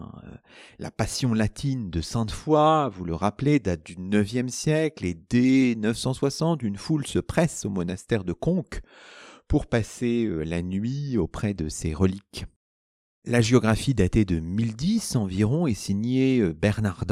La passion latine de Sainte Foy, vous le rappelez, date du 9e siècle et dès 960, une foule se presse au monastère de Conques pour passer euh, la nuit auprès de ses reliques. La géographie datée de 1010 environ est signée euh, Bernard